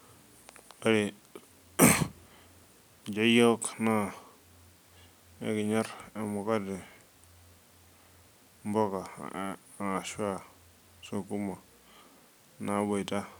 Ore ninje iyiook naa ekinyor emukate, imbuka ashuu aa sukuma naaboit.